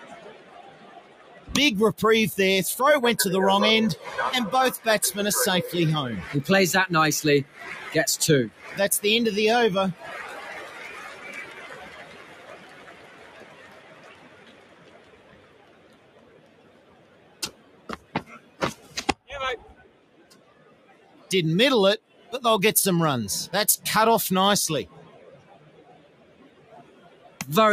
Big reprieve there. Throw went to the wrong end and both batsmen are safely home. He plays that nicely. Gets two. That's the end of the over. Didn't middle it, but they'll get some runs. That's cut off nicely. Very